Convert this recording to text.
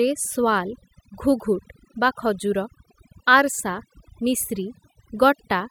ସ୍ୱାଲ, ଘୁଘୁଟ୍ ବା ଖଜୁର, ଆର୍‌ସା, ମିଶ୍ରି, ଗଟ୍ଟା